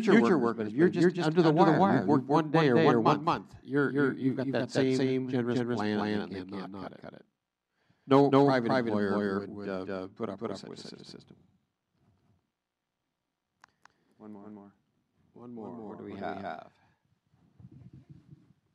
future workers, but if you're just under the wire, you've worked one day or one month, you're, you, you've got that same generous plan, and they cannot cut it. No private employer would uh, put up with such a system. One more. One more. What do we have?